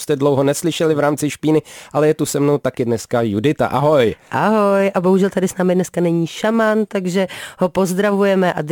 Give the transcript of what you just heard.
jste dlouho neslyšeli v rámci Špíny, ale je tu se mnou taky dneska Judita, ahoj. Ahoj a bohužel tady s námi dneska není šaman, takže ho pozdravujeme a